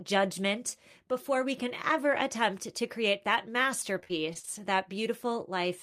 judgment, before we can ever attempt to create that masterpiece, that beautiful life